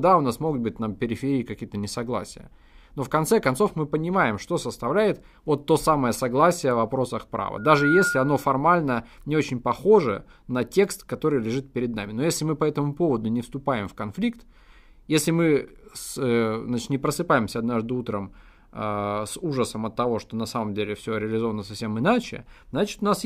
да, у нас могут быть на периферии какие-то несогласия. Но в конце концов мы понимаем, что составляет вот то самое согласие в вопросах права. Даже если оно формально не очень похоже на текст, который лежит перед нами. Но если мы по этому поводу не вступаем в конфликт, если мы с, э, значит, не просыпаемся однажды утром а, с ужасом от того, что на самом деле все реализовано совсем иначе, значит, у нас